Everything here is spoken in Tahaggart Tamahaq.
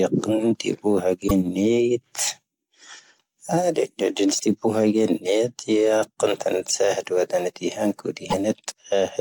ⴽⵓⵎ ⵜⵉⴱⵓ ⵀⴰ ⴳⴻⵏⴻⵢⵜ. ⴰⴰⴷ ⴻⴽ ⵏⵢo ⵊⵉⵏⵙ ⵜⵉⴱⵓ ⵀⴰ ⴳⴻⵏⴻⵢⵜ ⵢⴰⴰ ⴽⵓⵏⵜⴰⵏ ⵜⵙⴰⵀⴰⴷ ⵡⴰⴷⵀⴰⵏ ⵜⵉⵀⴰⵏⴽo ⵜⵉⵀⴰⵏⴻⵜ. ⴰⴰⴷ